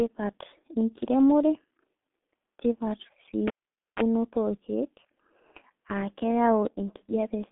tipat enkiremore tipat sii eunirr orkeek aa keyau enkijape